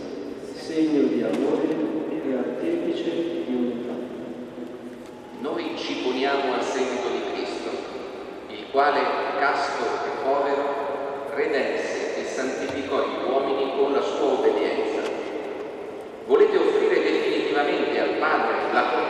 segno di amore e artefice di unità uniamo al seguito di Cristo, il quale, casto e povero, redense e santificò gli uomini con la sua obbedienza. Volete offrire definitivamente al Padre la